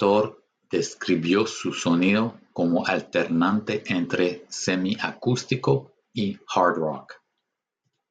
describió su sonido como alternante entre "semi-acústico y hard rock".